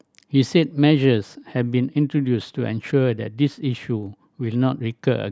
he said measures have been introduced to ensure that this issue will not recur